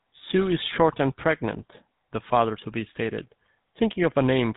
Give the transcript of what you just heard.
"Sue is short and pregnant", the father-to-be stated, thinking of a name